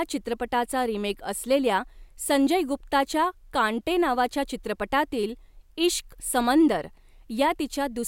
चित्रपटाचा रिमेक असलेल्या संजय गुप्ताच्या 'कांटे' नावाच्या चित्रपटातील 'ईश्क समंदर' या तिच्या